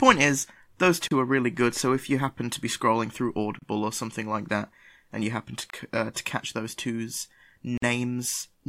Point is, those two are really good, so if you happen to be scrolling through Audible or something like that, and you happen to uh, to catch those two's names